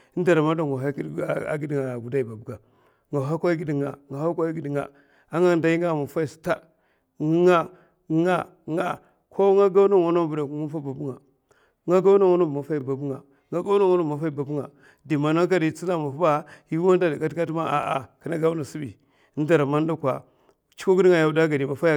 indara man nja hadakwan gid nga, nga hokai gid nga, nga ko nga go nawa nawa nga go nawa nawaba nga maffai bab nga dimana gad itsine mam maff ba i wand alai. Kat kat me kina go nasbi incbi man dakwa tsikad gid nga yaw di aka gad i maffai